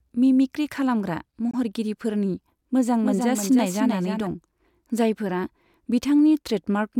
mimicry खालामग्रा महरगिरिफोरनि मोजां मोनजासिन्नाय जानानै दं, जायफोरा बिथांनि ट्रेडमार्क